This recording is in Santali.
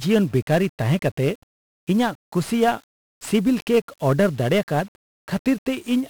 ᱡᱤᱭᱚᱱ ᱵᱮᱠᱟᱨᱤ ᱛᱟᱦᱮᱸ ᱠᱟᱛᱮ ᱤᱧᱟᱹᱜ ᱠᱩᱥᱤᱭᱟᱜ ᱥᱤᱵᱤᱞ ᱠᱮᱠ ᱚᱨᱰᱟᱨ ᱫᱟᱲᱮᱭᱟᱠᱟᱫ ᱠᱷᱟᱹᱛᱤᱨᱛᱮ ᱤᱧ